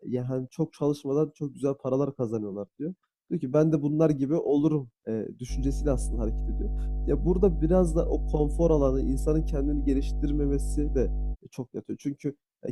yani çok çalışmadan çok güzel paralar kazanıyorlar diyor. Diyor ki ben de bunlar gibi olurum e, düşüncesiyle aslında hareket ediyor. Ya burada biraz da o konfor alanı insanın kendini geliştirmemesi de çok yatıyor. Çünkü e,